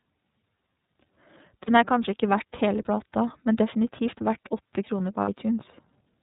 Den er kanskje ikke verd hele plata, men definitivt verd åtte kroner iTunes.